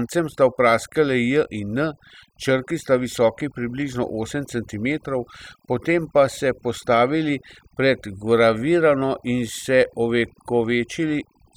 sta vpraskali J in N, črki sta visoki približno osem centimetrov, potem pa se postavili pred vgravirano in se ovekovečili s